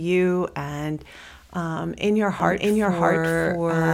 you and um, in your heart for uh,